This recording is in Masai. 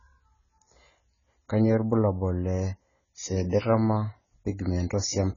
Kanyio ibulabul le Xeroderma pigmentosum